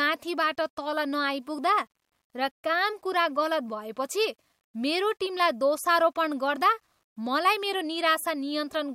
माथिबाट तल नआइपुग्दा र काम कुरा गलत भएपछि मेरो टिमलाई दोषारोपण गर्दा मलाई मेरो निराशा नियन्त्रण